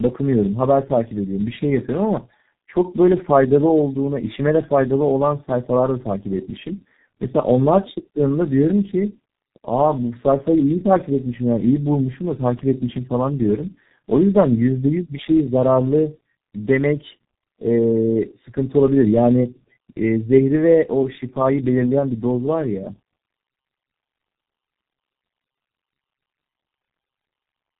bakınıyorum, haber takip ediyorum, bir şey yapıyorum ama çok böyle faydalı olduğuna, işime de faydalı olan sayfalarda takip etmişim. Mesela onlar çıktığında diyorum ki Aa bu sayfayı iyi takip etmişim yani iyi bulmuşum da takip etmişim falan diyorum. O yüzden yüzde yüz bir şeyi zararlı demek e, sıkıntı olabilir. Yani e, zehri ve o şifayı belirleyen bir doz var ya.